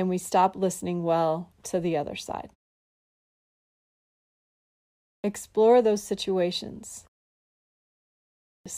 And we stop listening well to the other side. explore those situations practice